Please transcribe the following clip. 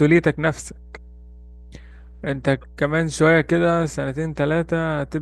مسؤوليتك نفسك انت كمان شوية كده سنتين تلاتة تبدأ